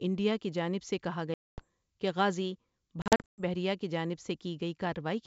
India کی جانب سے کہا گیا کہ غازی بھارتی بحریہ کی جانب سے کی گئی کارروائی